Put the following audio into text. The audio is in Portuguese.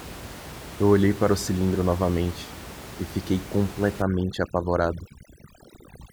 Eu olhei para o cilindro novamente e fiquei completamente apavorado.